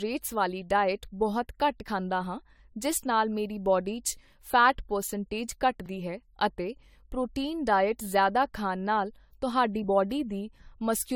ਵਾਲੀ ਡਾਈਟ ਬਹੁਤ ਘੱਟ ਖਾਂਦਾ ਹਾਂ, ਜਿਸ ਨਾਲ ਮੇਰੀ ਬੌਡੀ 'ਚ ਫੈਟ ਪ੍ਰਸੈਂਟੇਜ ਘੱਟਦੀ ਹੈ ਅਤੇ ਪ੍ਰੋਟੀਨ ਡਾਈਟ ਜ਼ਿਆਦਾ ਖਾਣ ਨਾਲ ਤੁਹਾਡੀ ਬੌਡੀ ਦੀ